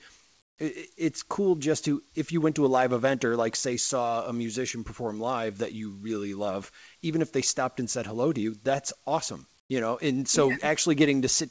it, it's cool just to if you went to a live event or like say saw a musician perform live that you really love, even if they stopped and said hello to you, that's awesome. You know, and so yeah. actually getting to sit